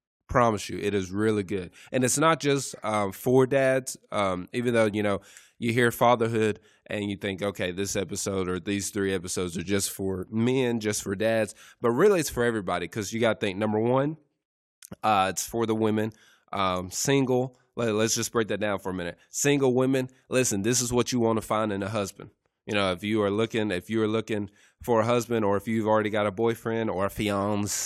Promise you, it is really good. And it's not just um, for dads, um, even though, you know, you hear fatherhood and you think, okay, this episode or these three episodes are just for men, just for dads, but really it's for everybody because you got to think number one, uh, it's for the women, um, single. Let, let's just break that down for a minute. Single women, listen, this is what you want to find in a husband. You know, if you are looking, if you are looking for a husband, or if you've already got a boyfriend or a fiance,